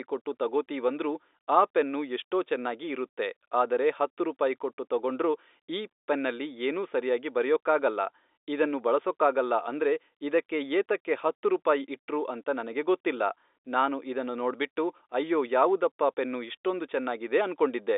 ಕೊಟ್ಟು ತಗೋತೀವಂದ್ರೂ ಆ ಪೆನ್ನು ಎಷ್ಟೋ ಚೆನ್ನಾಗಿ ಇರುತ್ತೆ ಆದರೆ ಹತ್ತು ರೂಪಾಯಿ ಕೊಟ್ಟು ತಗೊಂಡ್ರೂ ಈ ಪೆನ್ನಲ್ಲಿ ಏನೂ ಸರಿಯಾಗಿ ಬರೆಯೋಕ್ಕಾಗಲ್ಲ ಇದನ್ನು ಬಳಸೋಕಾಗಲ್ಲ ಅಂದರೆ ಇದಕ್ಕೆ ಏತಕ್ಕೆ ಹತ್ತು ರುಪಾಯಿ ಇಟ್ರು ಅಂತ ನನಗೆ ಗೊತ್ತಿಲ್ಲ ನಾನು ಇದನ್ನು ನೋಡ್ಬಿಟ್ಟು ಅಯ್ಯೋ ಯಾವುದಪ್ಪ ಪೆನ್ನು ಇಷ್ಟೊಂದು ಚೆನ್ನಾಗಿದೆ ಅನ್ಕೊಂಡಿದ್ದೆ.